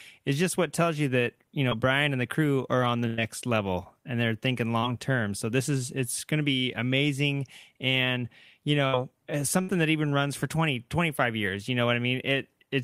is just what tells you that you know Brian and the crew are on the next level and they're thinking long term. So this is it's going to be amazing, and you know eh, something that even runs for 20 25 years you know what i mean it it's